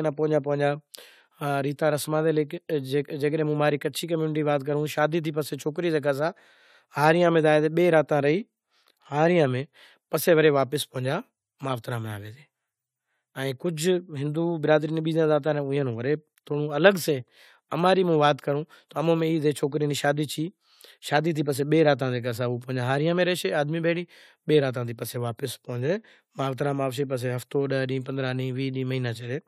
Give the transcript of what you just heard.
پوہتے سپناں ماں تھی جاگرت تھیا پوہتاں نیں رانڑی ہتی تارا متی ای ناں زگاڑی، روہیداس پوہتاں نوں ڈیچرو ہتو ای ناں جاگرت